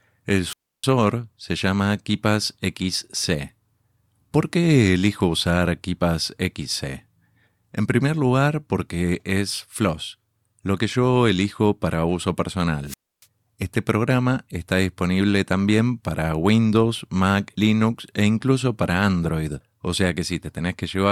El sucesor se llama Kipas XC. ¿Por qué elijo usar Kipas XC? En primer lugar porque es floss, lo que yo elijo para uso personal. Este programa está disponible también para Windows, Mac, Linux e incluso para Android. O sea que si te tenés que llevar